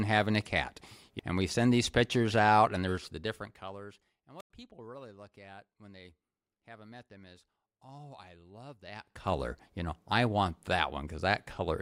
having a cat. And we send these pictures out, and there's the different colors. And people really look at when they haven't met them is, oh, I love that color. You know, I want that one because that color